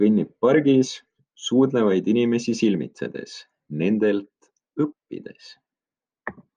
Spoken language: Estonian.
kõnnib pargis, suudlevaid inimesi silmitsedes, nendelt õppides.